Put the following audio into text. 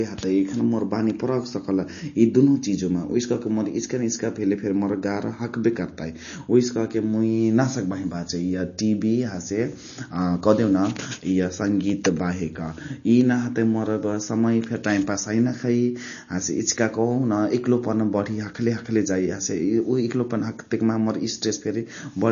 हतइ । यखना मोर बानी परक सकल इ दुनु चिजुवामा । उहेसे कके मोरे इचिका न इचिका भेले फेरि मोर गार्ह हखबे कर्तइ । उहेसे कके मुइ नाही सकबही बाँचे इय टिभी हसे कदेहु न इय संगीतबाहेक । इ नाही हतइ मोरे समय फेरि टाइम पास हैन हखइ । हसे इचिका कहुन एक्लोपन बढी हखले हखले जाइ । हसे उहे एक्लोपन हख्तेकमा मोर स्ट्रेस फेरि